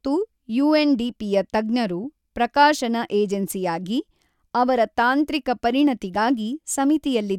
ಯುಎನ್ಡಿಪಿಯ ತಜ್ಞರು, ಪ್ರಕಾಶನ ಏಜೆನ್ಸಿಯಾಗಿ, ಅವರ ತಾಂತ್ರಿಕ ಪರಿಣತಿಗಾಗಿ ಸಮಿತಿಯಲ್ಲಿದ್ದಾರೆ.